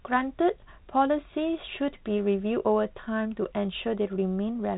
granted policies should be reviewed over time to ensure they remain